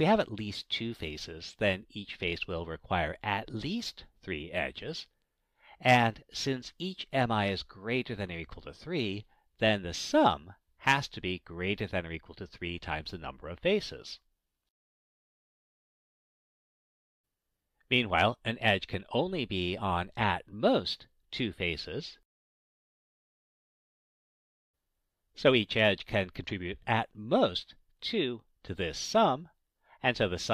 we have at least two faces, then each face will require at least three edges. And since each mi is greater than or equal to 3, then the sum has to be greater than or equal to 3 times the number of faces. Meanwhile, an edge can only be on at most two faces, so each edge can contribute at most 2 to this sum, and so the